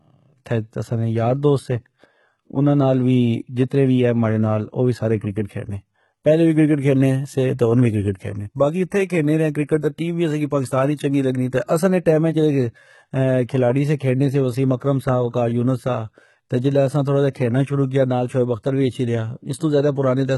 ساڑے یار دوست سے انا نال وی جتنے وی اہہ ماڑے نال او وی کرکٹ کھیڑنے ،پہلے وی کرکٹ کھینے سے تہ ہن وی کرکٹ کھینے ،باقی اتھہ ای کھینے ریا کرکٹ تہ ٹیم وی ساڑے کی پاکستان نی چنگی لگنی تہ اسا نے ٹئمہچ کھلاڑی سے کھینے سے وسیم اکرم سا، وقار یونس ساتہ اسا جسلہ نال تھوڑا کھیلنا شروع کیتا تہ نال شہیب اختر وی اچھی ریا، استو ذئدہ پرانے تہ